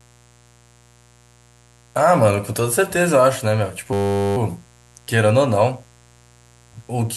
Ah, mano, com toda certeza, eu acho, né, meu? Tipo, querendo ou não, o